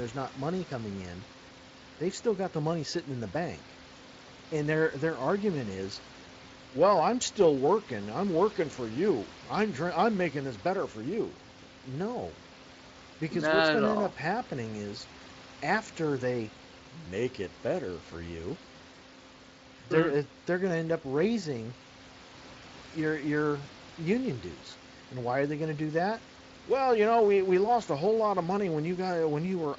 there's not money coming in, they've still got the money sitting in the bank, and their their argument is. Well, I'm still working. I'm working for you. I'm dr- I'm making this better for you. No, because Not what's going to end up happening is after they make it better for you. They're hmm. they're going to end up raising your your union dues. And why are they going to do that? Well, you know, we, we lost a whole lot of money when you got when you were